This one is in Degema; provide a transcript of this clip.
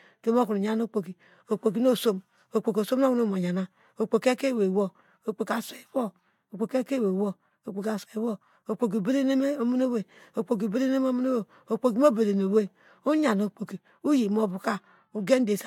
okpoki oso okpoki ekein ewei wo ikpoki okpoki mo bede owei oyan okpoki oyi imo phoka ogendise